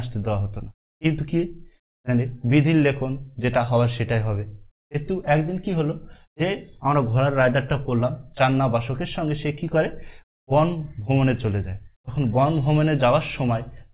আসতে দেওয়া হতো না কিন্তু কি মানে বিধির লেখন যেটা হওয়ার সেটাই হবে কিন্তু একদিন কি হলো যে আমরা ঘোড়ার রাইডারটা করলাম চান্না বাসকের সঙ্গে সে কি করে বন ভ্রমণে চলে যায় তখন বন ভ্রমণে যাওয়ার সময়